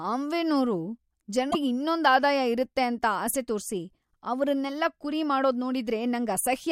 ಆಮ್ವೇನೋರು ಜನ್ರಿಗ್ ಇನ್ನೊಂದ್ ಆದಾಯ ಇರತ್ತೆ ಅಂತ ಆಸೆ ತೋರ್ಸಿ, ಅವ್ರನ್ನೆಲ್ಲ ಕುರಿ ಮಾಡೋದ್ ನೋಡಿದ್ರೆ ನಂಗ್ ಅಸಹ್ಯ